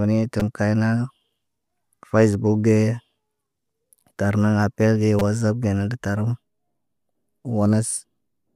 beniit tə kaya. Fayiz uk ge, tar na apel ge wazap gena tarum wonas